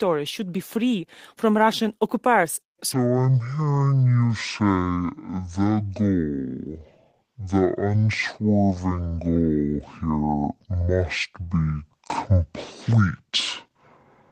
should be free from Russian occupiers. So I'm hearing you say the goal, the unswerving goal here must be complete